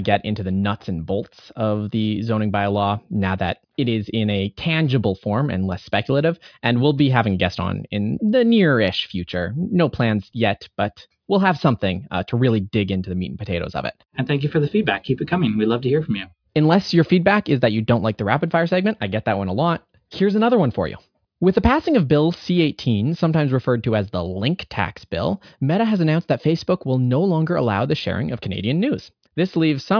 get into the nuts and bolts of the zoning bylaw now that it is in a tangible form and less speculative. And we'll be having a guest on in the near ish future. No plans yet, but we'll have something uh, to really dig into the meat and potatoes of it. And thank you for the feedback. Keep it coming. We'd love to hear from you. Unless your feedback is that you don't like the rapid fire segment, I get that one a lot. Here's another one for you. With the passing of Bill C 18, sometimes referred to as the Link Tax Bill, Meta has announced that Facebook will no longer allow the sharing of Canadian news. This leaves some